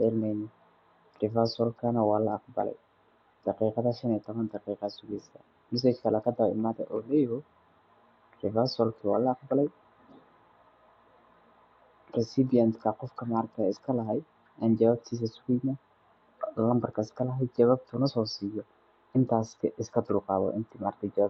cilineynaa reversalkana waala aqbalay daqiiqada shan iyo toban daqiiqa aa sugeysaa message kala kadawa imaaday uleyaho reversalki waa la aqbalay receipientka qofka ma aragtaa iskalahay aan jawaabtiisa nambarka iskalahaay jawabtuu nasoo siiyo intaas iska dulqaado intii ma aragtaa jawaabta